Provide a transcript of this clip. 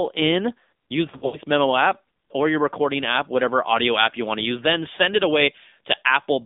in, use the voice memo app or your recording app, whatever audio app you want to use. Then send it away to